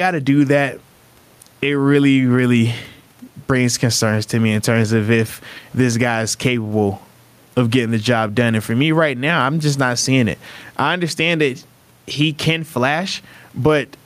gotta do that, it really, really brings concerns to me in terms of if this guy is capable of getting the job done. And for me right now, I'm just not seeing it. I understand that he can flash, but